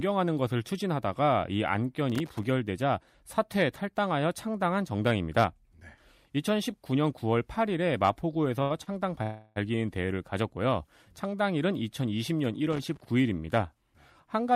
변경하는 것을 추진하다가 이안견이 부결되자 사퇴 탈당하여 창당한 정당입니다. 2019년 9월 8일에 마포구에서 창당 발기인 대회를 가졌고요. 창당일은 2020년 1월 19일입니다. 한